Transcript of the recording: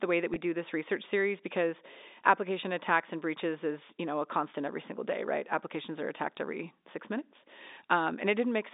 the way that we do this research series because application attacks and breaches is you know a constant every single day, right? Applications are attacked every six minutes, um, and it didn't make